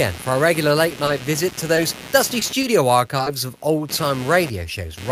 again for our regular late night visit to those dusty studio archives of old time radio shows right